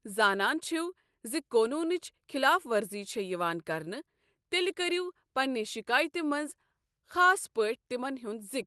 زانان چھِو زِ قوٗنوٗنٕچ خِلاف ورزی چھےٚ یِوان کرنہٕ، تیٚلہِ کٔرِو پنِنہِ شکایتہِ منٛز خاص پٲٹھۍ تِمن ہُنٛد ذِکرِ۔